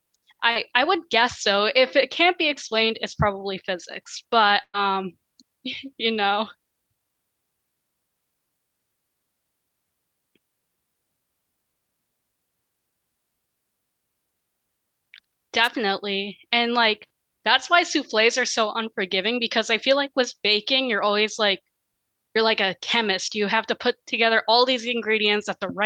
I I would guess so. If it can't be explained, it's probably physics. But um, you know, definitely. And like that's why soufflés are so unforgiving because I feel like with baking, you're always like you're like a chemist. You have to put together all these ingredients at the right